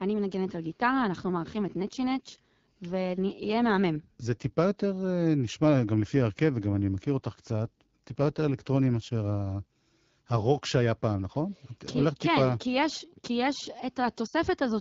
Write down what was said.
אני מנגנת על גיטרה, אנחנו מארחים את נצ'י נצ' ויהיה מהמם. זה טיפה יותר אה, נשמע, גם לפי ההרכב, וגם אני מכיר אותך קצת, טיפה יותר אלקטרוני מאשר ה... הרוק שהיה פעם, נכון? כי, הולך כן, טיפה... כי יש, כי יש את התוספת הזאת